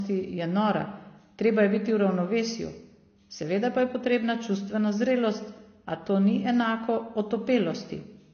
je nora, treba je biti v ravnovesju, seveda pa je potrebna čustvena zrelost, a to ni enako otopelosti!